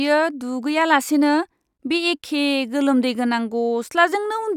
बियो दुगैयालासेनो बे एखे गोलोमदै गोनां गस्लाजोंनो